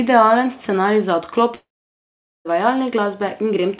idealen scenarij za odklop, predvajalnik glasbe in grem